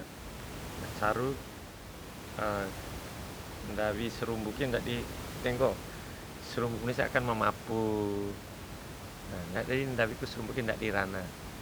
na caru ndawi sarumbuke nandi tenggo bunes akan ma mapu na ndadi ndawi kai sarumbu ke ndadi rana.